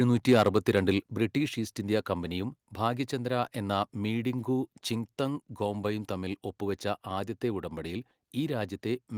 എഴുന്നൂറ്റി അറുപത്തിരണ്ടിൽ British East India കമ്പനിയും ഭാഗ്യചന്ദ്ര എന്ന മീഡിംഗു ചിങ്തംഗ് ഖോംബയും തമ്മിൽ ഒപ്പുവച്ച ആദ്യത്തെ ഉടമ്പടിയിൽ ഈ രാജ്യത്തെ